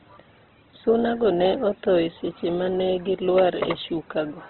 Suna go ne otho e seche manegi lwar e shuka go